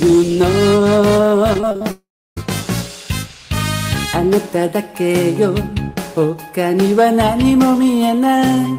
るのあなただけよ他には何も見えない